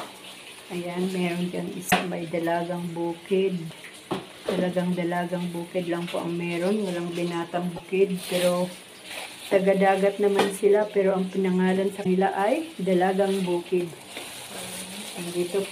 Ayan, meron dyan isda. May dalagang bukid talagang dalagang bukid lang po ang meron, walang binatang bukid, pero Tagadagat naman sila pero ang pinangalan sa kanila ay Dalagang Bukid. Dito